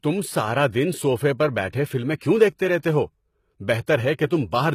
تم سارا دن صوفے پر بیٹھے فلمیں کیوں دیکھتے رہتے ہو؟ بہتر ہے کہ تم باہر